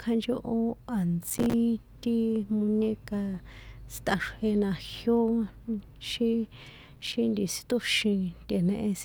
kjánchó ó a̱ntsí ti moñeka síṭꞌaxrje na̱jió, xí, xi nti siṭóxin tꞌe̱nehe